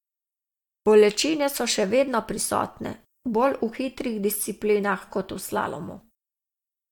Bolečine so še vedno prisotne, bolj v hitrih disciplinah kot v slalomu.